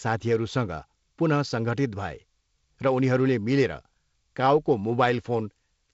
साथीहरूसँग पुनः सङ्गठित भए र उनीहरूले मिलेर काओको मोबाइल फोन